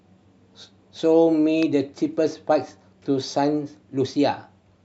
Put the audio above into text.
show me the cheapest flights to Saint Lucia